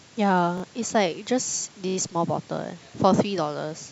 yeah it's like just this small bottle eh for three dollars